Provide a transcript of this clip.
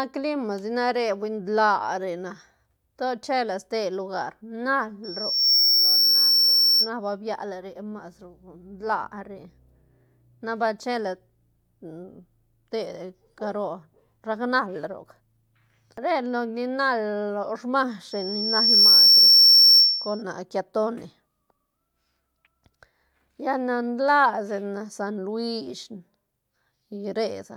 nac clima sa nac re hui nlaa re na, to che la ste lugar nal roc rchi lola nal roc na ba biala re mas ru nlaa re na bal che la te caro rac nal roc re loc ni nal smashe ni nal masru con quiatoni lla nan laa sa na san luish iresa